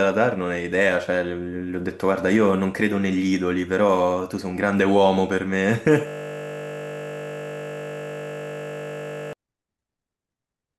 Belatar non hai idea, cioè, gli gli ho detto guarda, io non credo negli idoli, però tu sei un grande uomo per me,